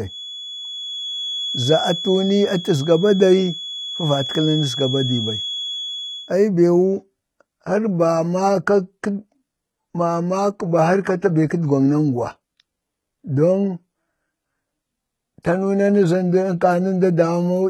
za atu ni atazga badai, fəvat kəla na azga badi bai, ai beewu har ba ma kak kak mamakəba, beewu har kata beŋ naŋgwuwa, dan tanu nanu za nkaŋ: nda daa ma